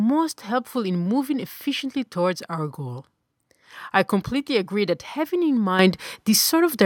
most helpful in moving efficiently towards our goal. I completely agree that having in mind this sort of